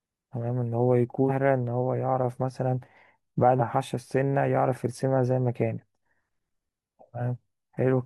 تمام ان هو يكون مهرة ان هو يعرف مثلا بعد يحش السنة يعرف يرسمها زي ما كانت تمام حلو